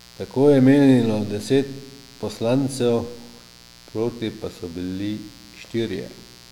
Tako je menilo deset poslancev, proti pa so bili štirje.